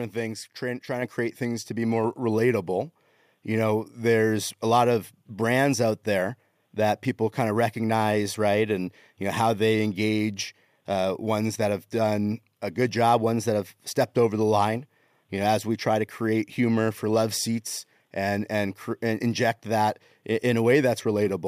things, trying to create things to be more relatable. You know, there's a lot of brands out there that people kind of recognize, right? And, you know, how they engage, uh, ones that have done a good job, ones that have stepped over the line. You know, as we try to create humor for LuvSeats and, and, cr- and inject that in a way that's relatable,